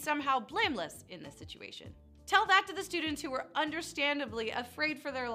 somehow blameless in this situation. Tell that to the students who were understandably afraid for their